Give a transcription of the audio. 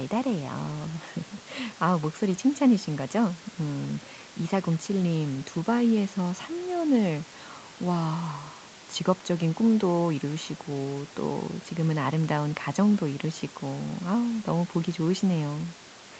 달달해요. 아, 목소리 칭찬이신 거죠? 음, 2407님, 두바이에서 3년을, 와, 직업적인 꿈도 이루시고 또 지금은 아름다운 가정도 이루시고 아우 너무 보기 좋으시네요.